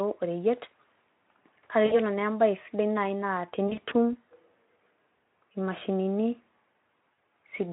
oreyiet. kake yiolo naa embae sidai nai naa tenitum imashinini